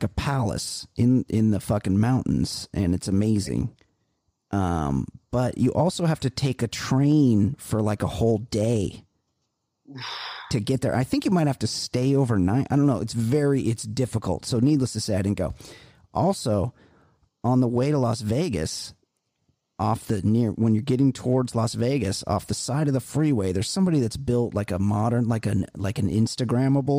a palace in in the fucking mountains, and it's amazing. Um, but you also have to take a train for like a whole day to get there. I think you might have to stay overnight. I don't know. It's very it's difficult. So needless to say, I didn't go. Also, on the way to Las Vegas, off the near when you're getting towards Las Vegas, off the side of the freeway, there's somebody that's built like a modern, like an like an Instagrammable